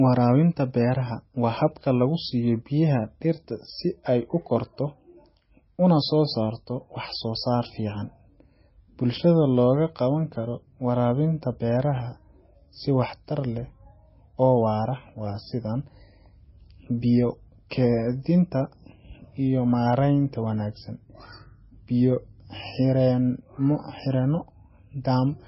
Warabinta beeraha waa habka lagu siiyo biyaha dhirta si ay u korto una soo saarto wax soo saar fiican. Bulshada looga qaban karo warabinta beeraha si waxtar leh oo waara waa sidan: Biyo Kaydinta iyo Maareynta Wanaagsan Biyo-xireenno dam